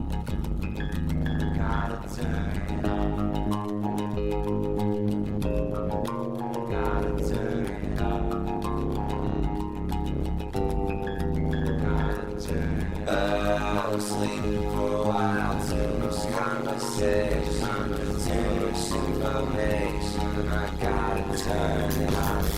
say